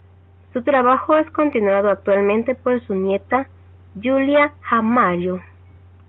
Su trabajo es continuado actualmente por su nieta Júlia Ramalho.